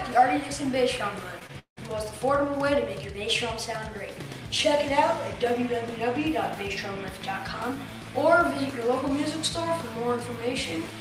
it, the Arti Dixson bass drum lift, the most affordable way to make your bass drum sound great. Check it out at www.bassdrumlift.com or visit your local music store for more information